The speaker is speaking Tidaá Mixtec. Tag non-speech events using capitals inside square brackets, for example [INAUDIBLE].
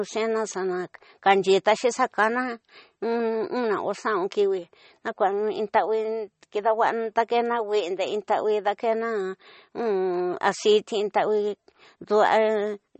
xena xa kanyiixi xa kasana, unxa o xanuu kiini na [HESITATION] kua in tawi kidawana. Dakena windere in tawi dakena aseti, [HESITATION] inlawisi dua